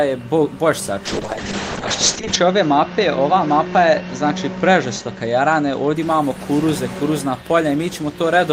traje, bo, bož sačuvaj. A što se tiče ove mape, ova mapa je znači prežestoka jarane, ovdje imamo kuruze, kuruzna polja i mi ćemo to redovno